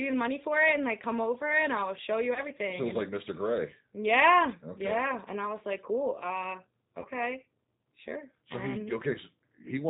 you the money for it, and like come over and I'll show you everything. So it was and, like Mr. Grey. Yeah. Okay. Yeah, and I was like, cool. Uh, okay, sure. So he okay, so he